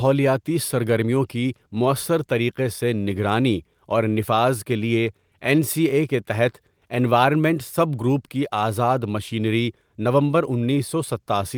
ماحولیاتی سرگرمیوں کی مؤثر طریقے سے نگرانی اور نفاذ کے لیے، این سی اے کے تحت انوائرمنٹ سب گروپ کی آزاد مشینری نومبر انیس سو ستاسی